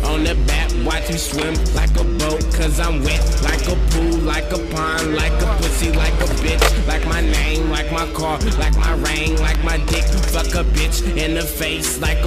on the back we swim like a boat, cause I'm wet Like a pool, like a pond, like a pussy, like a bitch Like my name, like my car, like my ring, like my dick Fuck a bitch in the face, like a